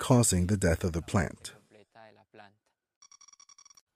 causing the death of the plant.